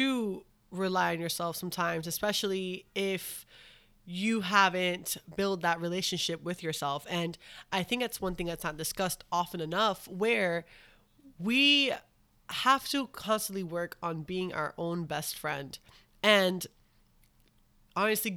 to rely on yourself sometimes, especially if you haven't built that relationship with yourself. And I think that's one thing that's not discussed often enough where we have to constantly work on being our own best friend and honestly